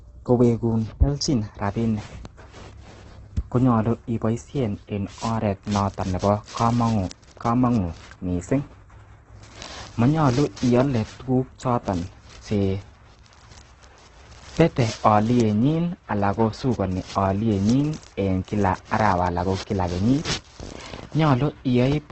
kowegun kelchin rabinik ko nyolu iboishen en oret noton nebo komonut mising monyolu iale tuguk choton chebete olyenyin ana ko shukoni olyenyin en kila arawa anan kila kenyit. Nyolu iyoi